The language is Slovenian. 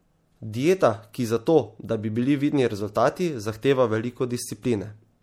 Dieta, ki za to, da bi bili vidni rezultati, zahteva veliko discipline.